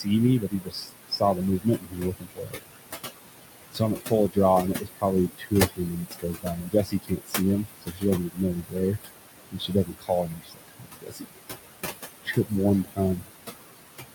see me, but he just saw the movement and he's looking for it. So I'm at full draw, and it was probably two or three minutes goes by, and Jesse can't see him, so she doesn't even know he's there, and she doesn't call, and I'm just like, "Come on, Jesse, chirp one time."